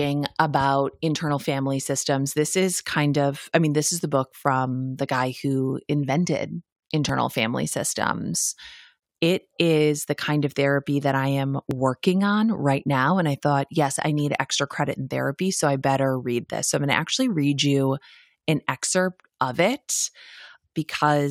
about internal family systems, this is kind of, I mean, this is the book from the guy who invented internal family systems it is the kind of therapy that I am working on right now. And I thought, yes, I need extra credit in therapy, so I better read this. So I'm going to actually read you an excerpt of it because